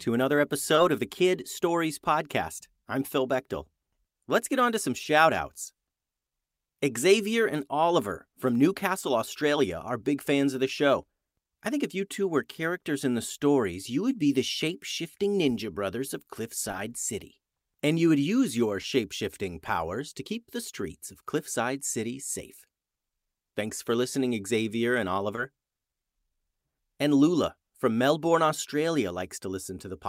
to another episode of the Kid Stories Podcast. I'm Phil Bechtel. Let's get on to some shoutouts. Xavier and Oliver from Newcastle, Australia are big fans of the show. I think if you two were characters in the stories, you would be the shape shifting ninja brothers of Cliffside City. And you would use your shape shifting powers to keep the streets of Cliffside City safe. Thanks for listening, Xavier and Oliver. And Lula from Melbourne, Australia, likes to listen to the